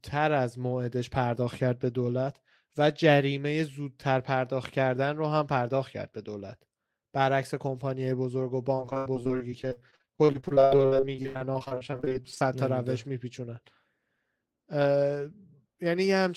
از موعدش پرداخت کرد به دولت و جریمه زودتر پرداخت کردن رو هم پرداخت کرد به دولت برعکس کمپانی بزرگ و بانک های بزرگی که کلی پول از دولت میگیرن آخرش هم به صد تا روش میپیچونن یعنی یه همچین